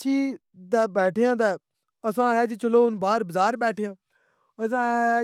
ھی تہ بیٹھے آں تہ اساں آخیا کہ چلو ہن باہر بازار بیٹھے آں، اساں اخیا